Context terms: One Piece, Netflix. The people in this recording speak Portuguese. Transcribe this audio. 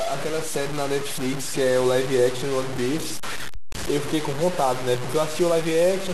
aquela série na Netflix, que é o live action do One Piece, eu fiquei com vontade, né? Porque eu assisti o live action,